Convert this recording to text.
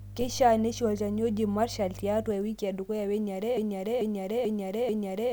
Keishaa neishi olchani oji marshal tiaatu ewiki edukuya weniare